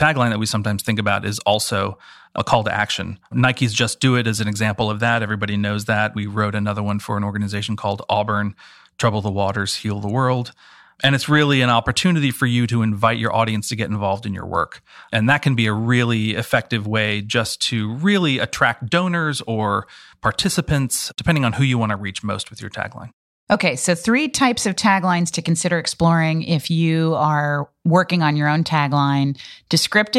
tagline that we sometimes think about is also a call to action. Nike's Just Do It is an example of that. Everybody knows that. We wrote another one for an organization called Auburn Trouble the Waters, Heal the World. And it's really an opportunity for you to invite your audience to get involved in your work. And that can be a really effective way just to really attract donors or participants, depending on who you want to reach most with your tagline. Okay, so three types of taglines to consider exploring if you are working on your own tagline descriptive,